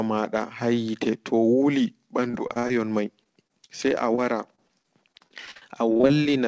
maɗa haa yiite to wuli ɓandu ayon may se a wara wallina